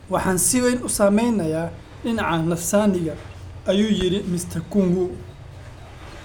"Waxaan si weyn u saameynay dhinaca nafsaaniga," ayuu yiri Mr. Kung'u.